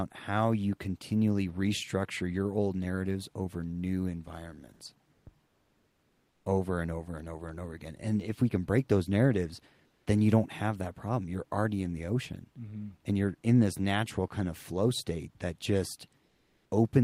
how you continually restructure your old narratives over new environments over and over and over and over again and if we can break those narratives then you don't have that problem you're already in the ocean mm-hmm. and you're in this natural kind of flow state that just opens